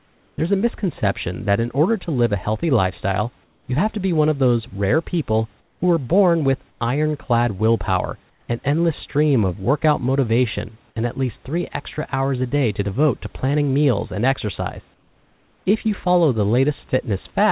There's a misconception that in order to live a healthy lifestyle, you have to be one of those rare people who are born with ironclad willpower, an endless stream of workout motivation, and at least three extra hours a day to devote to planning meals and exercise. If you follow the latest fitness